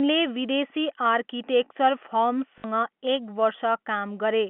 उनले विदेशी आर्किटेक्चर फर्मसँग एक वर्ष काम गरे।